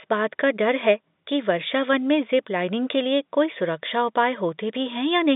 बात का डर है कि वर्षावन में ज़िप लाइनिंग के लिए कोई सुरक्षा उपाय होते भी हैं या